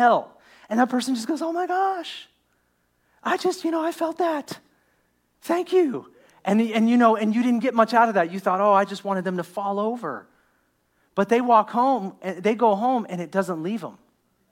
tell. And that person just goes, oh my gosh, I just, you know, I felt that. Thank you. And, and you know, and you didn't get much out of that. You thought, oh, I just wanted them to fall over. But they walk home, they go home, and it doesn't leave them.